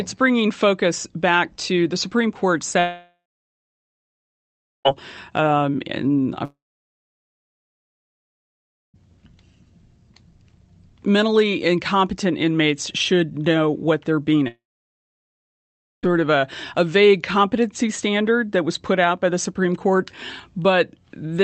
it's bringing focus back to the Supreme Court said um, in, I mentally incompetent inmates should know what they're being sort of a, a vague competency standard that was put out by the Supreme Court, but